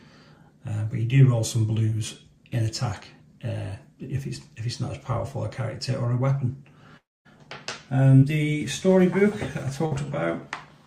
Uh, but you do roll some blues in attack uh, if it's if it's not as powerful a character or a weapon. Um, the storybook I talked about,